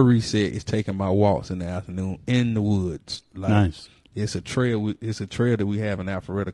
reset is taking my walks in the afternoon in the woods. Like, nice. It's a trail. It's a trail that we have in Alpharetta